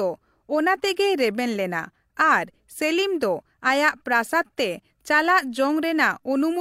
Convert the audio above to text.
ᱫᱚ ᱚᱱᱟ ᱛᱮᱜᱮᱭ ᱨᱮᱵᱮᱱ ᱞᱮᱱᱟ ᱟᱨ ᱥᱮᱞᱤᱢ ᱫᱚ ᱟᱭᱟᱜ ᱯᱨᱟᱥᱟᱫᱽ ᱛᱮ ᱪᱟᱞᱟᱜ ᱡᱚᱝ ᱨᱮᱱᱟᱜ ᱚᱱᱩᱢᱚᱛᱤᱭ